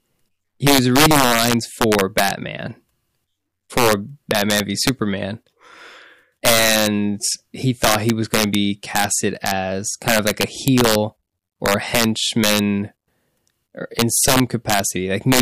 he was reading lines for Batman, for Batman v Superman, and he thought he was going to be casted as kind of like a heel or a henchman or in some capacity, like